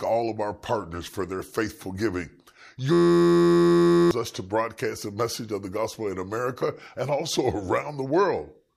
all of our partners for their faithful giving. Your us to broadcast the message of the gospel in America and also around the world.